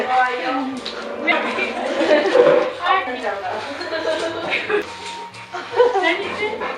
何してんの